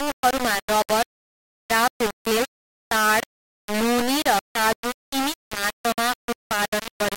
टापुहरूमा रबर, रातो तेल, ताड, नोनी र काजु सीमित मात्रामा उत्पादन